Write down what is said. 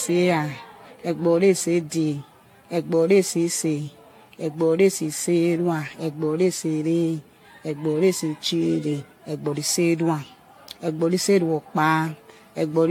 era̱, egbori esa edge̱, egbori esa̱ ise̱, egbori esa iserua, egbori esa ere̱, egbori esa itchiri, egbori iserua, egbori iserua okpa, egbori